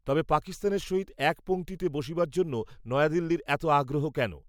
তবে পাকিস্তানের সহিত এক পঙক্তিতে বসিবার জন্য নয়াদিল্লির এত আগ্রহ কেন